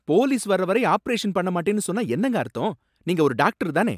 Police வர்ற வரை operation பண்ண மாட்டேன்னு சொன்னா என்னங்க அர்த்தம்? நீங்க ஒரு டாக்டர் தானே?